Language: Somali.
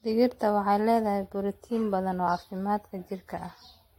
Digirta waxay leeyihiin borotiin badan oo caafimaadka jidhka ah.